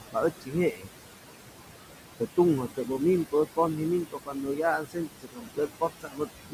ajpa ʉchi jeeŋ te tuŋjʉ tep ʉ minpa ʉ pʉnji minpa cuando ya sentichʉcam que ʉd pʉcham ʉ